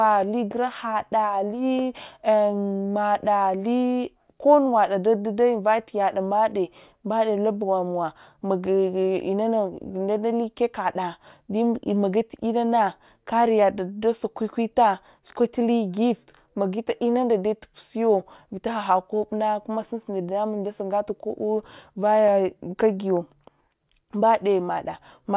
ndale gurahadda limadda konuwada mbadde gamowa ndali cake kada magat inana karyada desakwayitah, sukwitu gift magitundade fusiya vita hahad kwabana sungasa dadamun kwabana vayo yiyo mbade madda